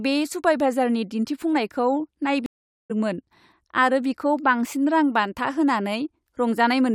बे सुपारभाइजारनि दिन्थिफुंनायखौ नायबिजिरदोंमोन आरो बिखौ बांसिन रां बान्था होनानै रंजानाय